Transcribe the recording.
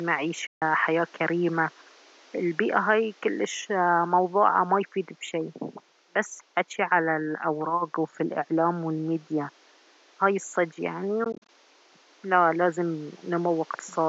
معيشة حياة كريمة البيئة هاي كلش موضوعها ما يفيد بشي بس حجي على الأوراق وفي الإعلام والميديا هاي الصدق يعني لا لازم نمو اقتصادي